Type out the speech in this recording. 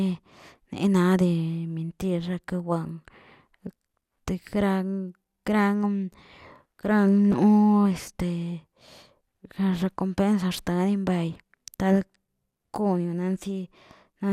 nenade mentir rekawan, de gran- gran- gran no este gran xekompensa xtani mbay, tal konio nanziꞌ